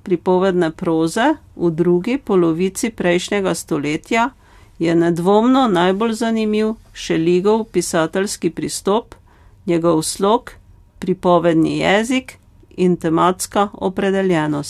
pripovedne proze v drugi polovici prejšnjega stoletja je nedvomno najbolj zanimiv Šeligov pisateljski pristop, njegov slog, pripovedni jezik in tematska opredeljenost.